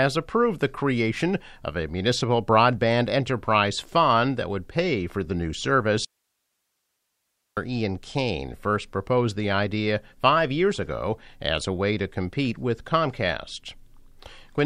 has approved the creation of a municipal broadband enterprise fund that would pay for the new service. Ian Cain first proposed the idea five years ago as a way to compete with Comcast.